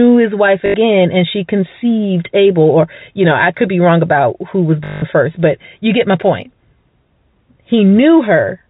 his wife again and she conceived Abel. Or, you know, I could be wrong about who was born first, but you get my point. He knew her